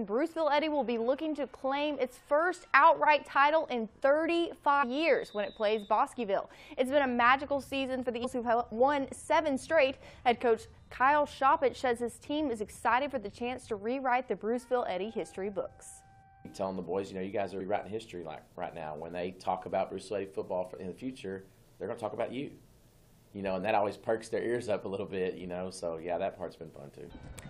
Bruceville Eddy will be looking to claim its first outright title in 35 years when it plays Bosqueville. It's been a magical season for the Eagles who've won seven straight. Head coach Kyle Shoppich says his team is excited for the chance to rewrite the Bruceville Eddy history books. Telling the boys, you know, you guys are rewriting history like right now. When they talk about Bruceville Eddy football in the future, they're going to talk about you you know, and that always perks their ears up a little bit, you know, so yeah, that part's been fun too.